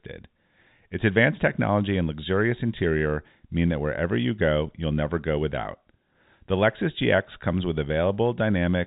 Its advanced technology and luxurious interior mean that wherever you go, you'll never go without. The Lexus GX comes with available dynamic